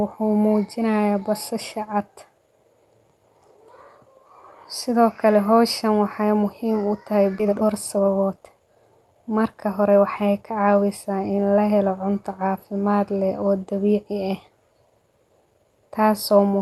wuxuu mujinayaa basasha caad, sitho kalee wexee muhiim u tahay daxdedha door sababod, marka horee wexee ka cawisaa ini lahelo cunta cafimaad leh o dabici ah, taso